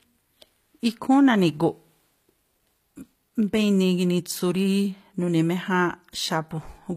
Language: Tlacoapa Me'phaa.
Ikhúún nani̱gu̱ꞌ mbá inii ginitsu rí nuni̱méjáánꞌ xa̱bu̱